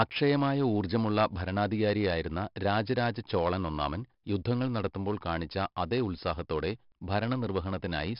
അക്ഷയമായ ഊർജ്ജമുള്ള ഭരണാധികാരിയായിരുന്ന രാജരാജ ചോളൻ ഒന്നാമൻ, യുദ്ധങ്ങൾ നടത്തുമ്പോൾ കാണിച്ച അതേ ഉത്സാഹത്തോടെ ഭരണനിർവ്വഹണത്തിനായി